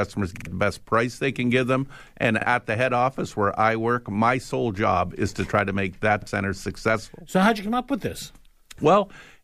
customers get the best price they can give them. And at the head office where I work, my sole job is to try to make that center successful. So, how'd you come up with this? Well,